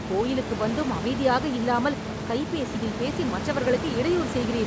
கோயிலுக்கு வந்தும், அமைதியாக இல்லாமல் கைபேசியில் பேசி மற்றவர்களுக்கு இடையூறு செய்கிறீரே